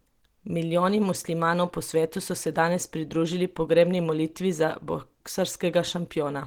Milijoni muslimanov po svetu so se danes pridružili pogrebni molitvi za boksarskega šampiona.